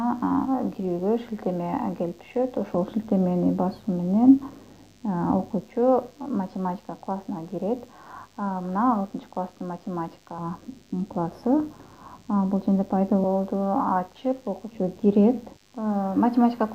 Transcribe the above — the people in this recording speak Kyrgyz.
классына кирүүгө шилтеме келип түшөт ошол шилтемени басуу менен окуучу математика классына кирет мына алтынчы класстын математика классы бул жерде пайда болду ачып окуучу кирет математика